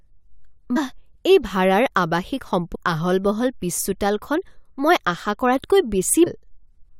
এই ভাৰাৰ আৱাসিক সম্পত্তিটোৰ আহল বহল পিছচোতালখন মই আশা কৰাতকৈ বেছি ভাল!